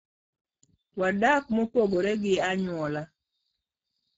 Wadak mopogore gi anyuola.